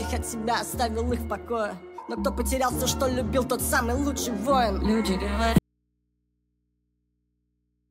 их от себя, оставил их в покое но кто потерял все, что любил, тот самый лучший воин Люди говорят,